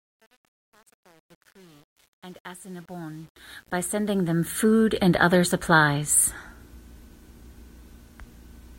The government pacified the Cree and Assiniboine by sending them food and other supplies.